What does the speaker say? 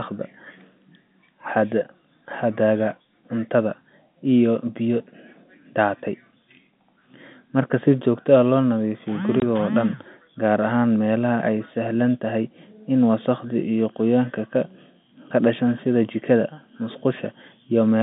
wasaqda harharraga cuntada iyo biyo daatay marka si joogta ah loo nadiifiyo guriga oodhan gaar ahaan meelaha eey sahlantahay in wasaqda iyo qoyaanka ka dhashaan sida jikada, musqusha iyo